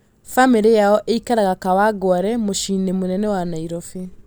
Bamĩrĩ yao ĩikaraga Kawangware mũciĩinĩ mũnene wa Nairobi